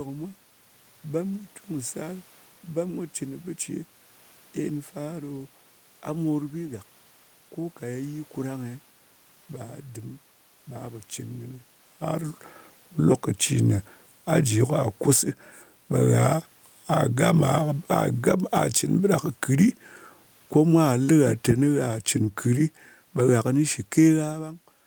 ɓam khi tun kɨ sar, ɓam u cin bije ēnfa a ɗo a morbi gak ko ka yi kurang'eh, ɓa a dim, ɓa a pa ciin kɨni har lokacin a ji a kus ɓa gha a gama cin kɨ biɗa ko mwa ligha a cin kɨt ghi, ɓa shike gha ɓang